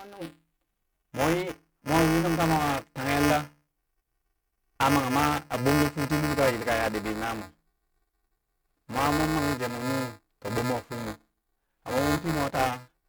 nuŋ mon yi mwa wii nuŋ ka mwa tanghen laa a man ma a gbolee fuu ti lulka yilkaya ɗiɓii na moo ma moon mang jemoo nunu ka gboma fuu moo amma moon pii mwa ta